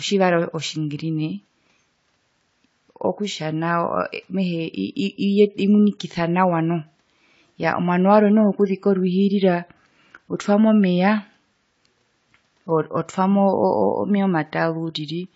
otjivara otjingirine okutja nao mehee iye ii ii imunikisa nawa noho, iyaa omwano warwe noho wokuzika orwiihi utwamo meya otwamo meya omataazu uriri